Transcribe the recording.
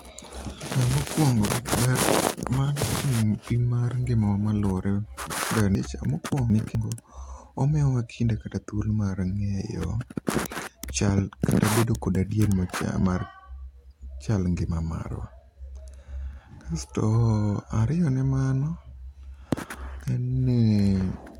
Mokuongo ber mar pimo ngimawa maluore ber nikech mokuongo omiyowa kinde kata thuolo mar ngeyo chal, kata bedo kod adieri mar chal ngima marwa, Asto ariyo ne mano en ni,